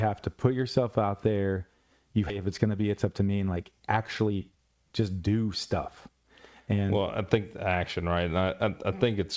have to put yourself out there. You if it's going to be, it's up to me, and like actually just do stuff and well, I think action, right? And I, I, I mm-hmm. think it's